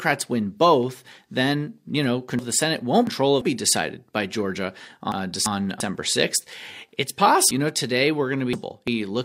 Democrats win both, then, you know, control of the Senate won't be decided by Georgia on uh, December 6th. It's possible. You know, today we're going to be looking